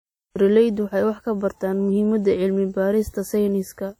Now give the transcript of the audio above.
Beeraleydu waxay wax ka bartaan muhiimadda cilmi-baarista sayniska.